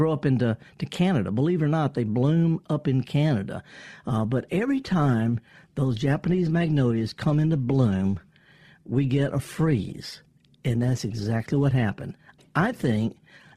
grow up into to Canada. Believe it or not, they bloom up in Canada. Uh, but every time those Japanese magnolias come into bloom, we get a freeze. And that's exactly what happened. I think